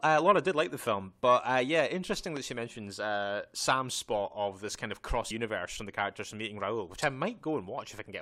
uh, Laura did like the film, but uh, yeah, interesting that she mentions uh, Sam's spot of this kind of cross universe from the characters from eating Raoul, which I might go and watch if I can get